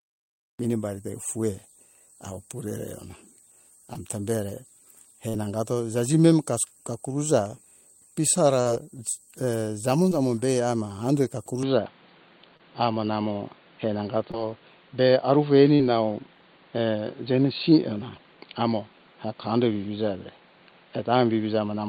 minim bari beu foe au purere ona amta bere henangato jamime muka kuza pisara jamo jamo be ama andeka kuza ama namo henangato be aruvo ani nao jenesi eona amo hakande vivije avore eto am vivije amo namo dam